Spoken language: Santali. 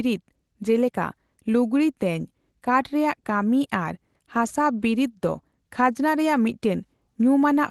ᱵᱤᱨᱤᱫ, ᱡᱮᱞᱮᱠᱟ ᱞᱩᱜᱽᱲᱤ ᱛᱮᱧ, ᱠᱟᱴᱷ ᱨᱮᱭᱟᱜ ᱠᱟᱹᱢᱤ ᱟᱨ ᱦᱟᱥᱟ ᱵᱤᱨᱤᱫ ᱫᱚ ᱠᱷᱟᱡᱽᱱᱟ ᱨᱮᱭᱟᱜ ᱢᱤᱫᱴᱟᱝ ᱧᱩᱢᱟᱱᱟᱜ